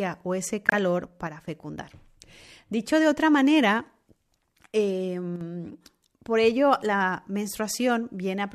o ese calor para fecundar. Dicho de otra manera, em, por ello, la menstruación viene